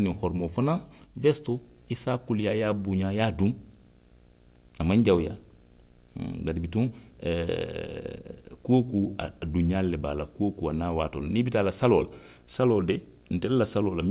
niŋ horomoo fanaŋ. Wesitoo, i si a kuliyaa i ye a buuňaa, i ye a duŋ. A maŋ jawuyaa. Huŋ, bari bituŋ, ee kuu woo kuu, duŋ ňaalu le be a la, kuu woo kuu niŋ a waatoo loŋ. niŋ i bi taa la saloo la. saloo de, ntelu la saloo la, misilimeyaa